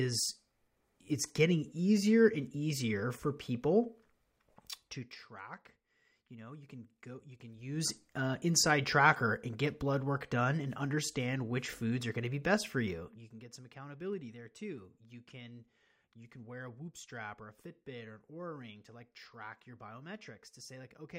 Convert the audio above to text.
is it's getting easier and easier for people to track you know, you can go, you can use uh, Inside Tracker and get blood work done and understand which foods are going to be best for you. You can get some accountability there too. You can you can wear a whoop strap or a fitbit or an Oura ring to like track your biometrics to say like okay